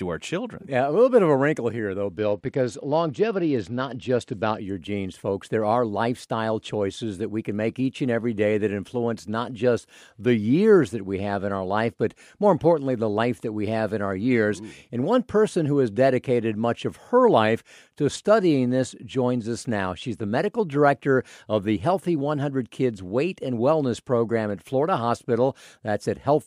to our children. Yeah, a little bit of a wrinkle here, though, Bill, because longevity is not just about your genes, folks. There are lifestyle choices that we can make each and every day that influence not just the years that we have in our life, but more importantly, the life that we have in our years. Ooh. And one person who has dedicated much of her life to studying this joins us now. She's the medical director of the Healthy 100 Kids Weight and Wellness Program at Florida Hospital. That's at Healthy